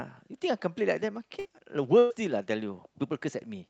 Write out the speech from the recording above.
ah you think I can play like them ah the worst still I tell you people curse at me